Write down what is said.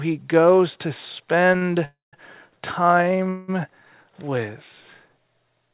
he goes to spend time with.